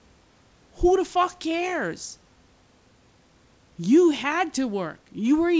Who the fuck cares? You had to work, you were